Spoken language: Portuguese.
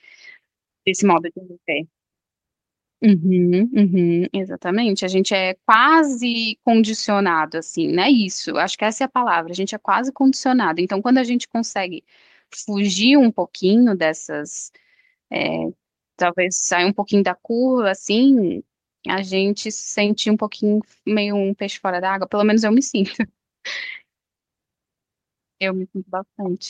desse modo de viver. Uhum, uhum, exatamente. A gente é quase condicionado, assim, né? Isso, acho que essa é a palavra. A gente é quase condicionado. Então, quando a gente consegue fugir um pouquinho dessas, talvez sair um pouquinho da curva, assim, a gente se sente um pouquinho meio um peixe fora d'água. Pelo menos eu me sinto. Eu me sinto bastante.